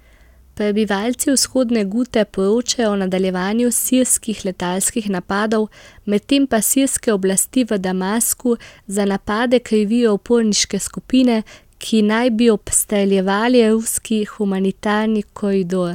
Prebivalci Vzhodne Gute poročajo o nadaljevanju sirskih letalskih napadov, medtem pa sirske oblasti v Damasku za napade krivijo uporniške skupine, ki naj bi obstreljevale ruski humanitarni koridor.